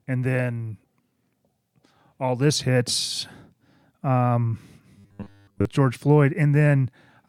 And then all this hits um, hmm. with George Floyd, and then